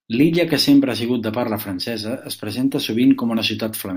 Lilla que sempre ha sigut de parla francesa, es presenta sovint com una ciutat